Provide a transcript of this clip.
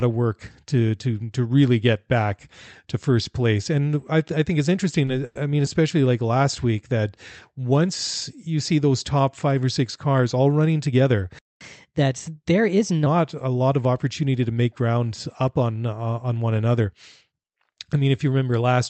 of work to to to really get back to first place. And I, I think it's interesting. I, mean, especially like last week, that once you see those top five or six cars all running together, that there is not a lot of opportunity to make ground up on uh, on one another. I mean, if you remember last